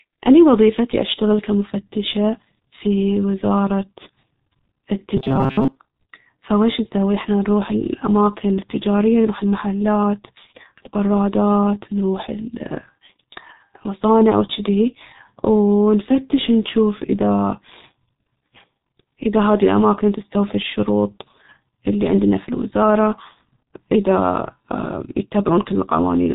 أني وظيفتي أشتغل كمفتشة في وزارة التجارة، فويش نسوي؟ احنا نروح الأماكن التجارية، نروح المحلات، البرادات، نروح المصانع وجدي. ونفتش، نجوف اذا هادي الأماكن تستوفي الشروط اللي عندنا في الوزارة، اذا يتبعون كل القوانين